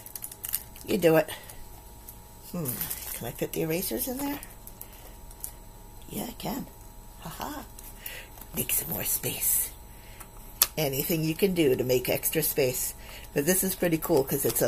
you do it. Hmm, can I fit the erasers in there? Yeah, I can. Haha. -ha. Make some more space. Anything you can do to make extra space. But this is pretty cool because it's